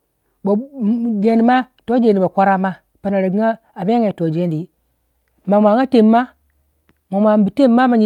jeni ma to jeni bakwara ma pino regiga ma a megya yi toh jeni ma bwaga tem ma ma bwanbu tem ma